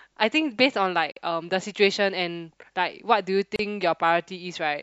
I think based on like um the situation and like what do you think your priority is right